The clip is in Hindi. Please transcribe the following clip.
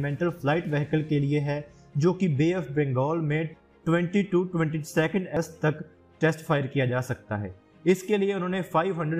फ्लाइट व्हीकल के लिए है जो कि बे ऑफ बंगाल में 22 टू ट्वेंटी अगस्त तक टेस्ट फायर किया जा सकता है इसके लिए उन्होंने